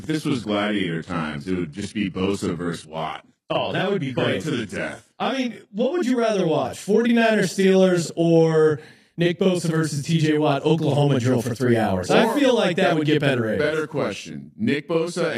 this was gladiator times, it would just be Bosa versus Watt. Oh, that would be great. Right to the death. I mean, what would you rather watch? 49 er Steelers or Nick Bosa versus TJ Watt Oklahoma drill for 3 hours? Or I feel like that would get better ratings. Better question. Nick Bosa